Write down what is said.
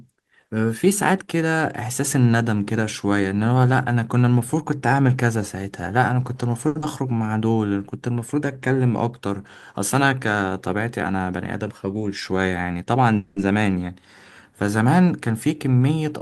آه، في ساعات كده إحساس الندم كده شوية ان هو لا أنا كنا المفروض كنت أعمل كذا ساعتها لا أنا كنت المفروض أخرج مع دول كنت المفروض أتكلم أكتر أصل أنا كطبيعتي أنا بني آدم خجول شوية يعني طبعا زمان يعني فزمان كان في كمية